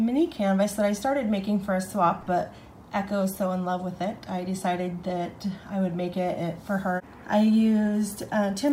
mini canvas that I started making for a swap, but Echo is so in love with it. I decided that I would make it for her. I used uh, Tim